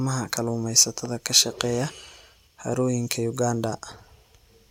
kalluumaysatada ka shaqeeya harooyinka Uganda?